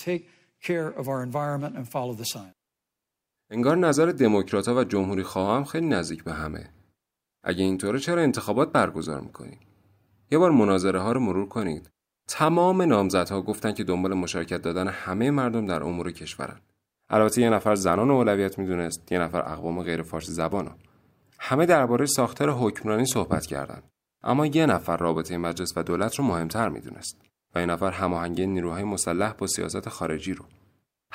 take care of our environment and follow the science. انگار نظر دموکرات‌ها و جمهوری خواه هم خیلی نزدیک به همه. اگه اینطوره چرا انتخابات برگزار میکنید؟ یه بار مناظره ها رو مرور کنید. تمام نامزدها گفتن که دنبال مشارکت دادن همه مردم در امور کشورن. البته یه نفر زنان اولویت میدونست یه نفر اقوام غیر فارسی زبان همه درباره ساختار حکمرانی صحبت کردند اما یه نفر رابطه مجلس و دولت رو مهمتر میدونست و یه نفر هماهنگی نیروهای مسلح با سیاست خارجی رو